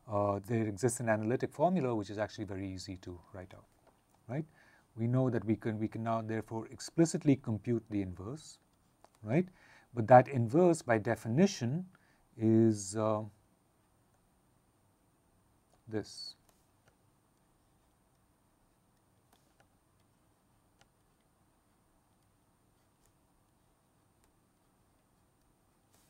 uh, there exists an analytic formula which is actually very easy to write out, right. We know that we can, we can now therefore explicitly compute the inverse, right. But that inverse by definition is uh, this,